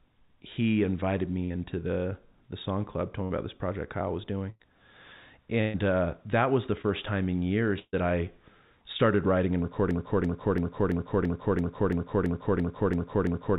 he invited me into the the song club, told me about this project Kyle was doing and uh, that was the first time in years that I started writing and recording